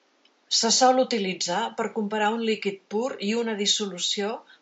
Se sol utilitzar per comparar un líquid pur i una dissolució